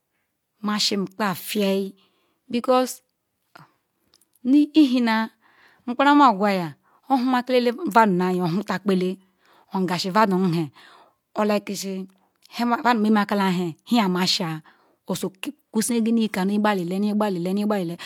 masikpa rianyi because ijeru nkparama-aqwayam ohutamakola elevedu nu anya ohutakole ohugazi vsdu nhe olikisi vadu memaksns nhe masi oyokusini kanu igba lila ne qbalili